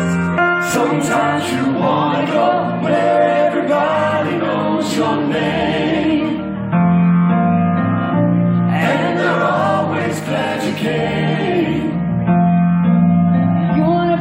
Sometimes you wanna go where everybody knows your name, and they're always glad you came. You wanna